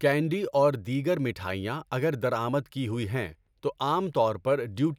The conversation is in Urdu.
کینڈی اور دیگر مٹھائیاں اگر درآمد کی ہوئی ہیں تو عام طور پر ڈیوٹی